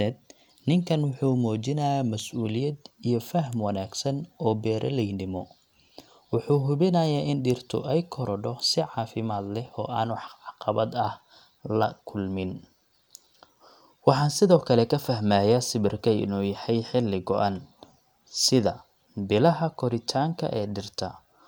ninkan wuxuu muujinayaa mas’uuliyad iyo faham wanaagsan oo beeraleynimo. Wuxuu hubinayaa in dhirtu ay korodho si caafimaad leh oo aan wax caqabad ah la kulmin. Waxaan sidoo kale ka fahmayaa sawirka in uu yahay xilli go’an, sida bilaha koritaanka ee dhirta,